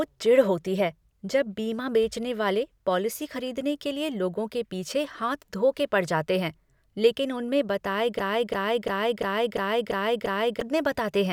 चिढ़ होती है जब बीमा बेचने वाले पॉलिसी खरीदने के लिए लोगों के पीछे हाथ धो के पड़ जाते हैं लेकिन उनमें बताए बाद में बताते हैं।